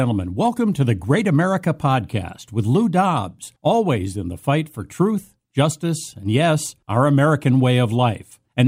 gentlemen, welcome to the Great America Podcast with Lou Dobbs, always in the fight for truth, justice, and yes, our American way of life. And